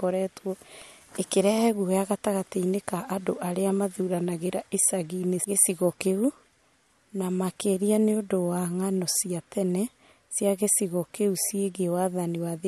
ũkoretwo ũkĩrehe guoya gatagatĩ ka andũ arĩa mathuranagĩra icagi-inĩ gĩcigo kĩu, na makĩria nĩ ũndũ wa ng'ano cia tene cia gĩcigo kĩu cĩĩgĩ wathani wa